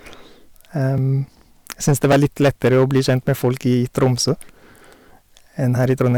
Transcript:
Syns det var litt lettere å bli kjent med folk i Tromsø enn her i Trondheim.